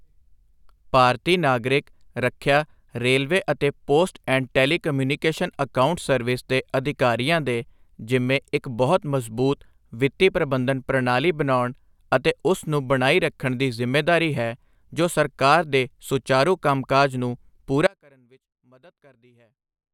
ਭਾਰਤੀ ਨਾਗਰਿਕ, ਰੱਖਿਆ, ਰੇਲਵੇ ਅਤੇ post and telecommunication accounts service ਦੇ ਅਧਿਕਾਰੀਆਂ ਦੇ ਜਿੰਮੇ ਇੱਕ ਮਜ਼ਬੂਤ ਵਿੱਤੀ ਪ੍ਰਬੰਧਨ ਪਣਾਲੀ ਬਣਾਉਣ ਅਤੇ ਉਸ ਨੂੰ ਬਣਾਈ ਰੱਖਣ ਦੀ ਜਿੰਮੇਦਾਰੀ ਹੈ ਜੋ ਸਰਕਾਰ ਦੇ ਸੁਚਾਰੂ ਕੰਮਕਾਜ ਨੂੰ ਪੂਰਾ